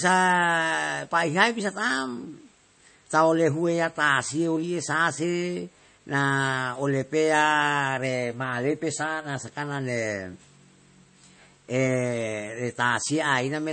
bisa paehai bisa tam tau lehuwe ya tasio liye sa se, na olepeya re ma'alepe sa nasakana ne re ta'asaiya aina me